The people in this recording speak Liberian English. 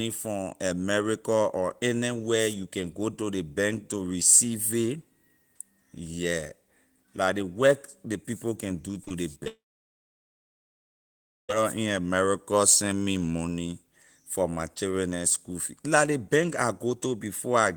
from america or anywhere you can go to ley bank to receive it yeah la ley work ley people can do to ley bank brother in america sent me money for my children neh school fee la ley bank I go to before I